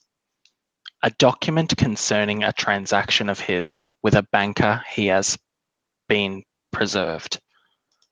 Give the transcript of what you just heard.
A document concerning a transaction of his with a banker has been preserved.